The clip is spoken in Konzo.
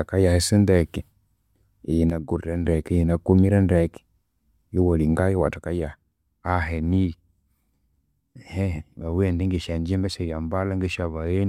ahisi ndeke, iyinagorire ndeke, iyinakomire ndeke. Iwalingayu iwathekayu aha- ahahenirye. Ngabugha indi ngesyanjimba esyeryambalha ngesyabagheni,